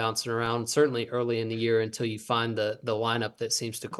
bouncing around certainly early in the year until you find the the lineup that seems to